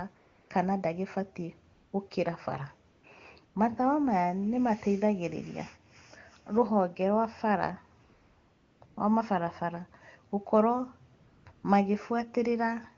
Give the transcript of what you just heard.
kana ndagĩbatie gũkĩra bara. Matawa maya nĩ mateithagĩrĩria rũhonge rwa bara, rwa mabarabara gukorwo magĩbuatĩrĩra